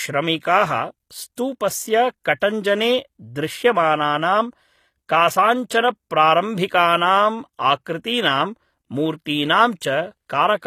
श्रमिकाः स्तूपस्य कटञ्जने दृश्यमानानां कासाञ्चन प्रारम्भिकानाम् आकृतीनां, मूर्तीनां च